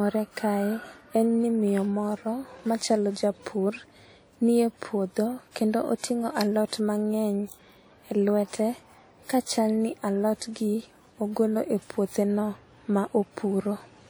kae en ni miyo moro machalo japur nie puodho kendo oting'o alot mang'eny e lwete ka chal ni alot gi ogolo e puothe no ma opuro.